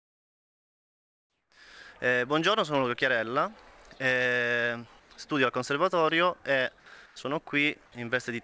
Eh, buongiorno, sono Luca Chiarella, eh, studio al conservatorio e sono qui in veste di